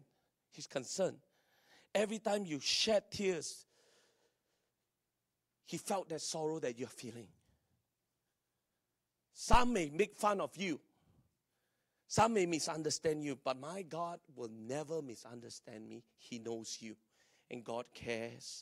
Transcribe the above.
He's concerned. Every time you shed tears, he felt that sorrow that you're feeling. Some may make fun of you, some may misunderstand you, but my God will never misunderstand me. He knows you, and God cares.